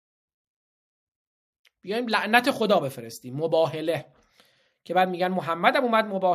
بیایم لعنت خدا بفرستیم مباهله که بعد میگن محمد اومد مباهله